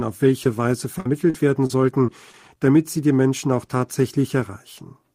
auf welche Weise vermittelt werden sollten, damit sie die Menschen auch tatsächlich erreichen.